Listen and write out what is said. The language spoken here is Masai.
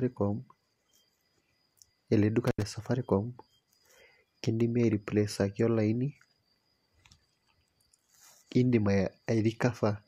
safaricom, ele duka le safaricom kidimie ai replace olaini idim ai recover